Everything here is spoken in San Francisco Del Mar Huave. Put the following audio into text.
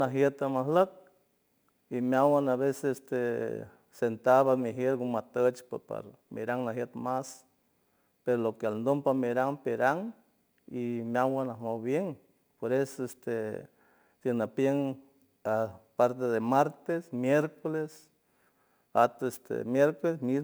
najiet tamajluck y meawan a veces este sentado almijier guma tuch pupar miran najiet mas per lo que aldom par miran piran y meawan najbow biem por es este tinapien at parte de martes, miércoles at este mierpuet mismo